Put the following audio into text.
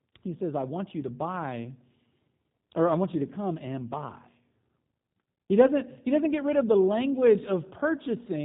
He says, I want you to buy, or I want you to come and buy. He doesn't, he doesn't get rid of the language of purchasing,